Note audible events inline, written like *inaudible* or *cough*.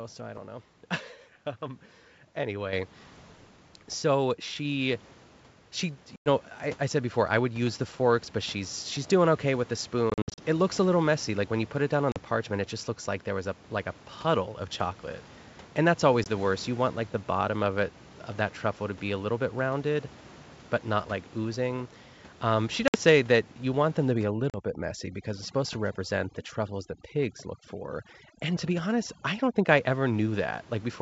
so I don't know. *laughs* um, anyway, so she she you know I, I said before i would use the forks but she's she's doing okay with the spoons it looks a little messy like when you put it down on the parchment it just looks like there was a like a puddle of chocolate and that's always the worst. You want like the bottom of it, of that truffle to be a little bit rounded, but not like oozing. Um, she does say that you want them to be a little bit messy because it's supposed to represent the truffles that pigs look for. And to be honest, I don't think I ever knew that. Like before